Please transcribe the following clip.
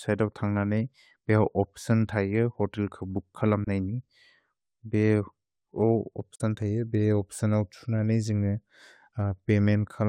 website अव् तन्ग्ल ननि बेह ओप्तिओन् तैअ होतेल् क बुक्खलम् ननि बेहो ओप्तिओन् तैअ बेहे ओप्तिओन् अव् छुन ननि सन्ग् पय्मेन्त्